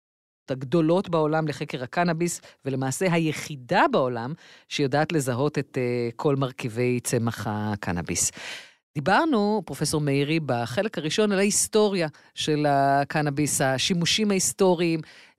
המעבדות הגדולות בעולם לחקר הקנאביס, ולמעשה היחידה בעולם שיודעת לזהות את אה, כל מרכיבי צמח הקנאביס. דיברנו, פרופסור מאירי, בחלק הראשון על ההיסטוריה של הקנאביס, השימושים ההיסטוריים,